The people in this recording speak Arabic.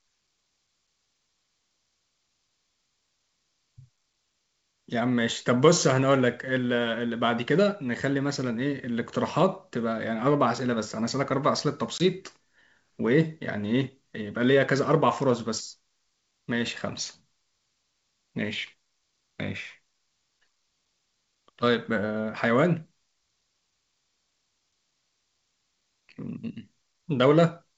يا عم ماشي طب بص هنقول لك ال- اللي بعد كده نخلي مثلا ايه الاقتراحات تبقى يعني اربع اسئله بس انا اسالك اربع اسئله تبسيط وايه يعني ايه يبقى ليا كذا اربع فرص بس ماشي خمسه ماشي ماشي طيب آه، حيوان دوله